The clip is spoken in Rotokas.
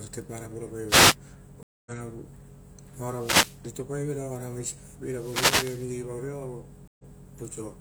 osa kepara purapaiveira oearovu oaravu oaravu ritopaiveira oara vaisipapeira voreoia vigei voreoaro oisio